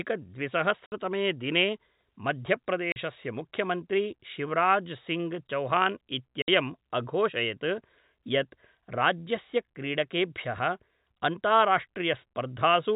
सप्तदशाधिकद्विसहस्रतमे दिने मध्यप्रदेशस्य मुख्यमन्त्री शिवराज् सिङ्घ् चौहान् इत्ययम् अघोषयत् यत् राज्यस्य क्रीडकेभ्यः अन्ताराष्ट्रियस्पर्धासु